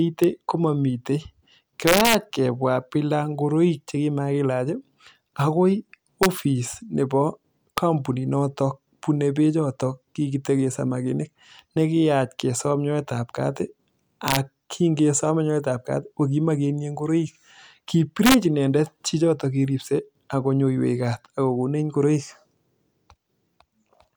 ngeite ko mamitei koyach koma ngoroik Che kikakilach ii agoi office noton nebo kampuninoto bonei be choto kikotoche samakinik ne kiyach kesom nyoetab kaat ak kingesom nyoetab Kat ii ko koma ketinye ngoroik kibirech inendet chichoto kiribse ak konyoiwech kaat ak kokonech ngoroik